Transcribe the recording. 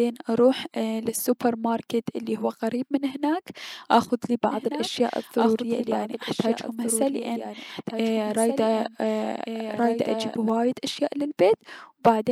اروح للسوبرماركيت الي هو قريب من هناك اخذلي بعض الأشياء الضرورية الي اني احتاجهم هسة لأن ايي- رايدة اي- اجيب هواية اشياء للبيت، و بعدين